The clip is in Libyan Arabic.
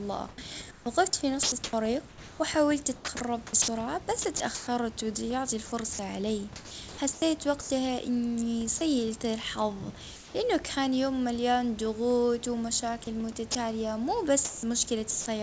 شاشته، اه حسيت وجتها أن الحظ هرب مني